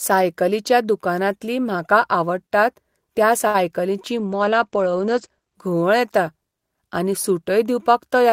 सायकलीच्या दुकानांतलीं म्हाका आवडटात त्या सायकलींचीं मोलां पळोवनच घुंवळ येता. आनी सूटय दिवपाक तयार